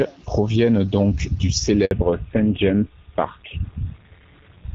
proviennent donc du célèbre St James' Park.